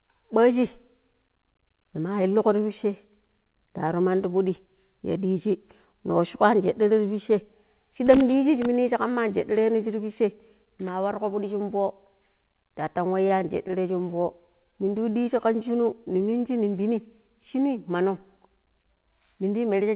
nima illiƙo ti pitchan da harru mandi piddi wa ɗiiji ni washugo an jeɗere shi pitche shiɗam diiji shi mini yishi kama an jeɗere no shirr ptchee ma wargo fuɗi shin foi daatan wa anjeɗere shin foi mundi yu ɗiiji kan shunu ni munji ning penni shinu ma nong min di yi, merje